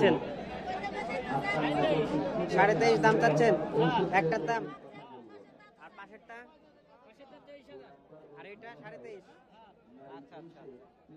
চাচ্ছেন সাড়ে তেইশ দাম চাচ্ছেন একটার দাম আর পাশেরটা আর এটা সাড়ে তেইশ আচ্ছা আচ্ছা